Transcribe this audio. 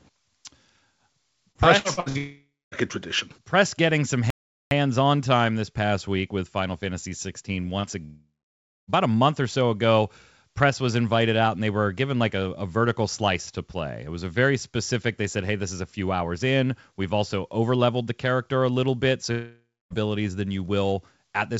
Press, Final Fantasy stuck in tradition. Press getting some hands-on time this past week with Final Fantasy 16 once again. about a month or so ago, Press was invited out and they were given like a, a, vertical slice to play. It was a very specific. They said, "Hey, this is a few hours in. We've also over leveled the character a little bit, so abilities than you will at this